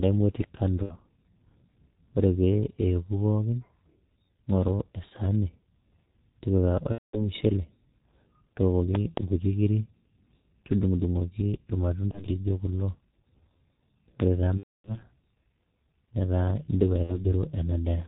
moti kando ore pee eku pookin ng'oru esaani tipika mushele tokoki inkuti kiri tudung'udung'oki irmatunda lijo kulo ore taa netaa indipa aitobiru ena daa.